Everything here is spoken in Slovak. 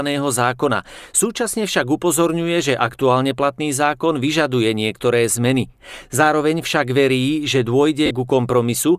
zákona. Súčasne však upozorňuje, že aktuálne platný zákon vyžaduje niektoré zmeny. Zároveň však verí, že dôjde ku kompromisu